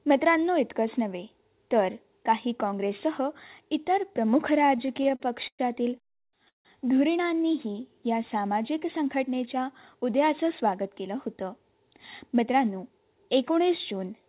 मित्रांनो इतकंच नव्हे तर काही काँग्रेससह इतर प्रमुख राजकीय पक्षातील धुरीणांनीही या सामाजिक संघटनेच्या उदयाचं स्वागत केलं होतं मित्रांनो एकोणीस जून